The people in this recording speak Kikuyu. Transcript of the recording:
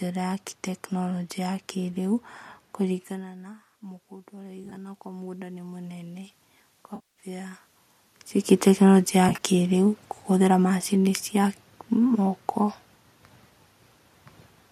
njĩra ya gĩtekinoronjĩ ya kĩrĩu, kũringana na mũgũnda ũrĩa ũigana okorwo mũgũnda nĩ mũnene, kũhũthĩra tekinoronjĩ ya kĩrĩu, kũhũthĩra macini cia moko.